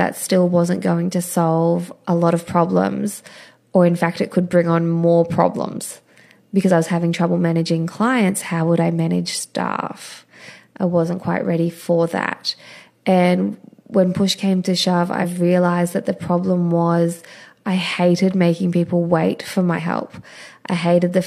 that still wasn't going to solve a lot of problems, or in fact, it could bring on more problems. Because I was having trouble managing clients, how would I manage staff? I wasn't quite ready for that. And when push came to shove, I realized that the problem was I hated making people wait for my help. I hated the